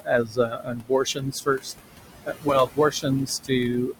as uh, abortions first. Uh, well, abortions to